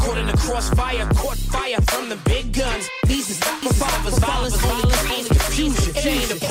in the crossfire, caught fire from the big guns. These is not revolvers, violence only creates confusion. It ain't a